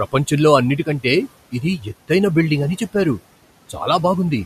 ప్రపంచంలో అన్నిటికంటే ఇది ఎత్తైన బిల్డింగ్ అని చెప్పారు. చాలా బాగుంది!